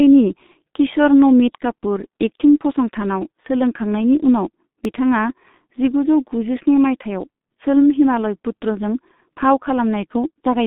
Kishore Namit Kapoor acting फसंथानाव सोलोंखांनायनि उनाव बिथाङा जिगुजौ गुजिस्नि माइथायाव फिल्म हिमालय पुत्रजों फाव खालामनायखौ